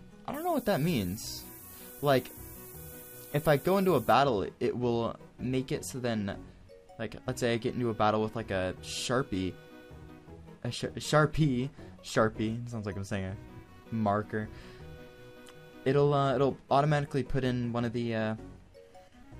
I don't know what that means like, if I go into a battle, it will make it so then, like, let's say I get into a battle with, like, a Sharpie, a sh Sharpie, Sharpie, sounds like I'm saying a marker, it'll, uh, it'll automatically put in one of the, uh,